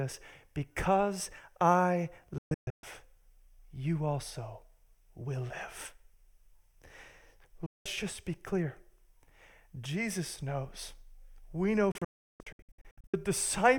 this because I live, you also will live. Let's just be clear. Jesus knows, we know from history, the disciples